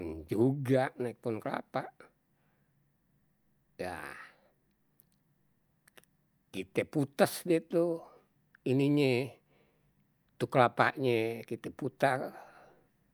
juga naik pun kelapa. Yah kite putes deh tuh ininye tu kelapanye kita puter